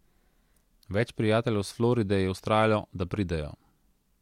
Več prijateljev s Floride je vztrajalo, da pridejo.